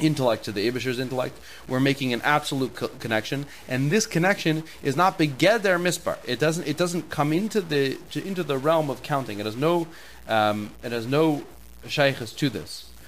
intellect to the Ibisher's intellect. We're making an absolute co- connection, and this connection is not begeder mispar. It doesn't. It doesn't come into the to, into the realm of counting. It has no. Um, it has no shaykhs to this.